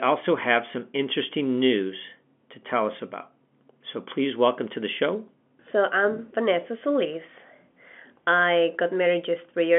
also have some interesting news to tell us about. So please welcome to the show. So I'm Vanessa Solis. I got married just three years